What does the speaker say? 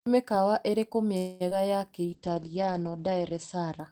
Nĩ mĩkawa ĩrĩkũ mĩega ya kĩitaliano Ndaeresara?